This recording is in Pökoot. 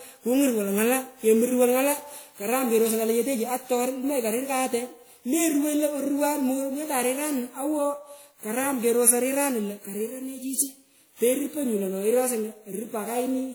kungur wolu ngala ikomuru wolu ngala karam kensoi ngalechetechu ata orumai karir kayete meruwoi lo aruwan mowetanye riranu owo karam kerosoi riranu lo karirane chichu teruponyu lo orupan kayni